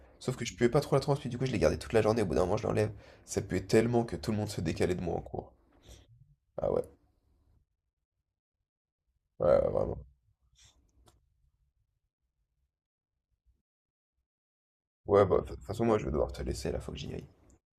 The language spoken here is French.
Sauf que je puais pas trop la transpi, du coup je l'ai gardé toute la journée, au bout d'un moment je l'enlève. Ça puait tellement que tout le monde se décalait de moi en cours. Ah ouais, ouais, ouais, vraiment. Ouais bah de toute façon moi je vais devoir te laisser là, faut que j'y aille.